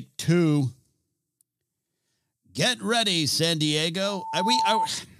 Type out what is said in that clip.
two. Get ready, San Diego. Are we? Are,